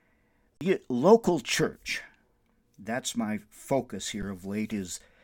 The local church. That's my focus here of late is